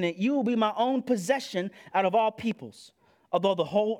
you will be my own possession out of all peoples, although the whole